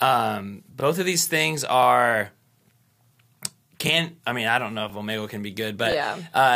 Um, both of these things are can I mean I don't know if Omegle can be good, but yeah. uh,